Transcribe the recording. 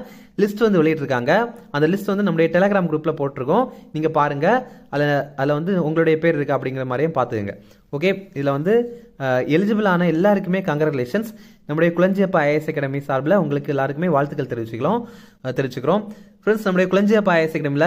list வந்து வெளியிட்ருக்காங்க அந்த list வந்து நம்முடைய டெலகிராம் குரூப்பில் போட்டிருக்கோம் நீங்கள் பாருங்கள் அதில் அதில் வந்து உங்களுடைய பேர் இருக்குது அப்படிங்கிற மாதிரியும் பார்த்துக்கங்க ஓகே இதில் வந்து எலிஜிபிளான எல்லாருக்குமே கங்க்ராச்சுலேஷன்ஸ் நம்முடைய குளஞ்சியப்பா ஐஎஸ் அகாடமி சார்பில் உங்களுக்கு எல்லாருக்குமே வாழ்த்துக்கள் தெரிவிச்சுக்கலாம் தெரிவிச்சுக்கிறோம் ஃப்ரெண்ட்ஸ் நம்முடைய குளஞ்சியப்பா ஐஎஸ் அகாடமியில்